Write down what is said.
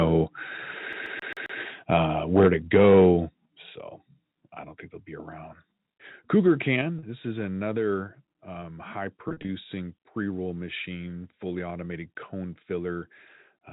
know uh, where to go. So I don't think they'll be around. Cougar Can, this is another um, high producing pre roll machine, fully automated cone filler.